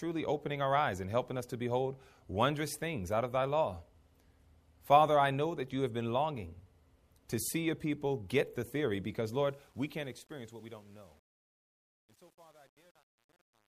truly opening our eyes and helping us to behold wondrous things out of thy law. Father, I know that you have been longing to see your people get the theory because, Lord, we can't experience what we don't know. And so, Father, I dare not minimize